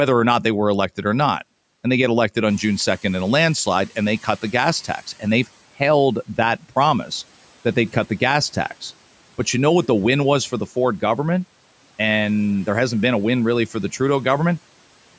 whether or not they were elected or not. And they get elected on June 2nd in a landslide, and they cut the gas tax. And they've held that promise that they'd cut the gas tax. But you know what the win was for the Ford government? And there hasn't been a win really for the Trudeau government.